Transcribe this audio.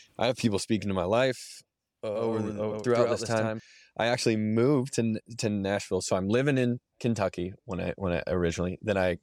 I have people speaking to my life uh, over, over uh, throughout this time I actually moved to to Nashville. So I'm living in Kentucky when I when I originally. Then I